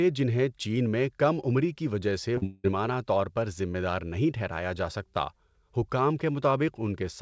جنہیں چین میں کم عمری کی وجہ سے مجرمانہ طور پر ذمہ دار نہیں ٹھہرایا جا سکتا، حکام کے مطابق ان کے